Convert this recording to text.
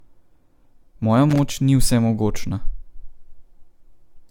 Moja moč ni vsemogočna.